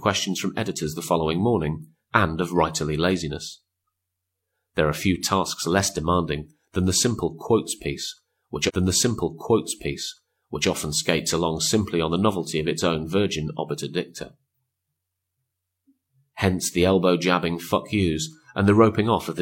questions from editors the following morning, and of writerly laziness. There are few tasks less demanding than the simple quotes piece, which often skates along simply on the novelty of its own virgin obiter dicta. Hence the elbow jabbing fuck yous and the roping off of the